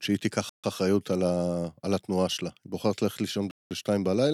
שהיא תיקח אחריות על, ה, על התנועה שלה. היא בוחרת ללכת לישון בשתיים בלילה,